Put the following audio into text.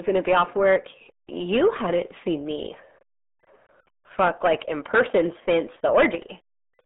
going to be off work. You hadn't seen me fuck like in person since the orgy.